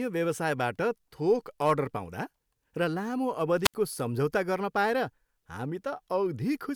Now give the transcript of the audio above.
व्यवसायबाट थोक अर्डर पाउँदा र लामो अवधिको सम्झौता गर्न पाएर हामी त औधी